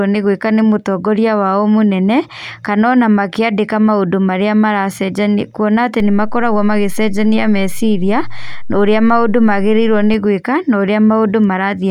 nĩ gwĩka nĩ mũtongoria wao mũnene, kana ona makĩandĩka maũndũ marĩa maracenjanio, kuona atĩ nĩ makoragwo magĩcenjania meciria, ũrĩa maũndũ magĩrĩirwo nĩ gwĩka, na ũrĩa maũndũ marathi